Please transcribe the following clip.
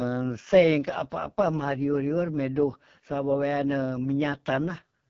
seng ka apa apa marior- rior medo sawo weane minya tanah